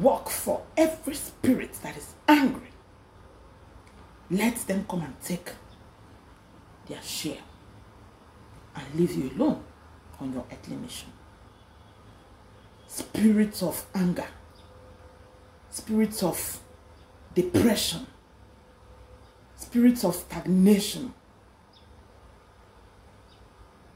work for every spirit that is angry. Let them come and take their share and leave you alone on your earthly mission. Spirits of anger, spirits of depression, spirits of stagnation.